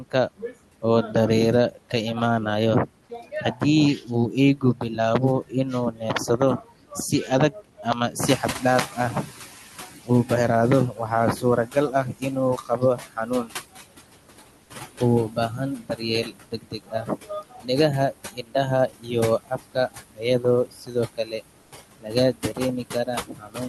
oo dareere ka imanayo. Haddii uu eeygu bilaabo inuu neefsado si adag ama si xad dhaaf ah u harraado, waxaa suuragal ah inuu qabo xanuun u baahan daryeel degdeg ah. Dhagaha, indhaha, iyo afka ayaa sidoo kale laga dareemi karaa xanuunka,